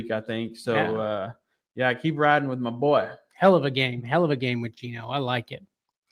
I think. So yeah, uh, yeah keep riding with my boy. Hell of a game. Hell of a game with Geno. I like it.